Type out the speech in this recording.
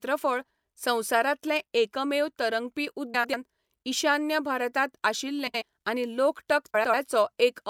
क्षेत्रफळ, संवसारांतलें एकमेव तरंगपी उद्यान, ईशान्य भारतांत आशिल्लें आनी लोकटक तळ्याचो एक